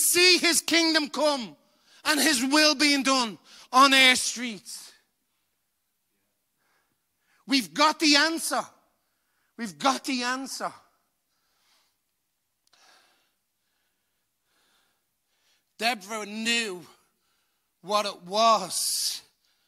see his kingdom come and his will being done on our streets. We've got the answer. We've got the answer. Deborah knew what it was